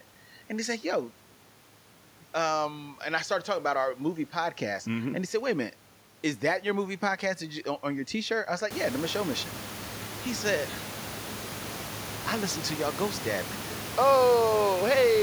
and he said, "Yo," um, and I started talking about our movie podcast, mm-hmm. and he said, "Wait a minute, is that your movie podcast you, on, your T-shirt?" I was like, "Yeah, the Micheaux Mission." He said. I listened to y'all Ghost Dad review. Oh,